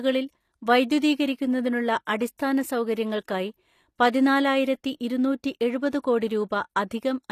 വൈദ്യുതീകരിക്കുന്നതിനുള്ള അടിസ്ഥാന സൗകര്യങ്ങൾക്കായി പതിനാലായിരത്തിഇരുന്നൂറ്റിഎഴുപത് കോടി രൂപ അധികം